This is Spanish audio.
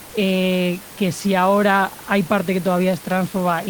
eh, que si ahora hay parte que todavía es transfoba,